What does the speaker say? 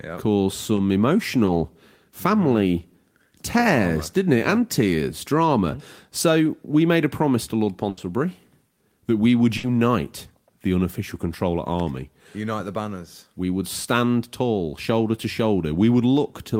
Yep. Caused some emotional family tears, drama. didn't it? And tears, drama. Mm-hmm. So we made a promise to Lord Ponsonbury that we would unite the unofficial controller army Unite the banners. We would stand tall, shoulder to shoulder. We would look to